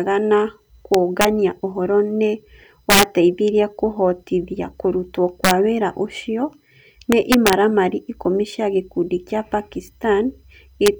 na kũũngania ũhoro nĩ wateithirie kũhotithia kũrutwo kwa wĩra ũcio nĩ imaramari ikũmi cia gĩkundi kĩa Pakistani